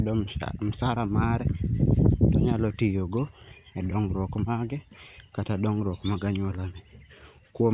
msara mare ma onyalo tiyogo e dongruok mare kata dongruok mag anyuolane. Kuom